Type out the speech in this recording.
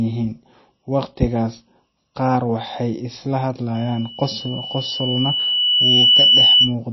yihiin. waqtikaas qaar waxey isla hadlaayan qosolnaa wukaa dex muqdaa